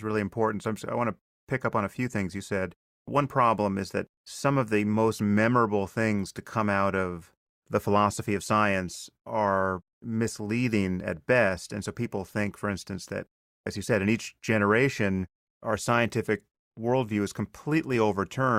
really important. So i I want to pick up on a few things you said. One problem is that some of the most memorable things to come out of the philosophy of science are misleading at best. And so people think, for instance, that, as you said, in each generation, our scientific worldview is completely overturned